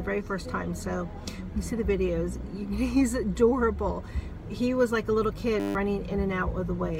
very first time so you see the videos he's adorable he was like a little kid running in and out of the waves.